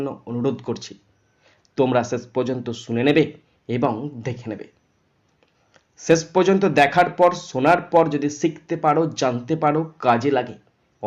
অনুরোধ করছি তোমরা শেষ পর্যন্ত শুনে নেবে এবং দেখে নেবে শেষ পর্যন্ত দেখার পর শোনার পর যদি শিখতে পারো জানতে পারো কাজে লাগে